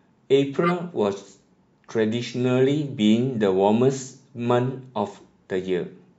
April was traditionally been the warmest month of the year